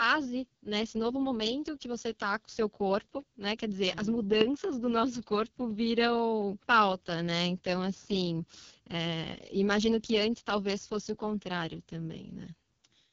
fase, né? Esse novo momento que você está com o seu corpo, né? Quer dizer, as mudanças do nosso corpo viram pauta, né? Então, assim, é, imagino que antes talvez fosse o contrário também, né?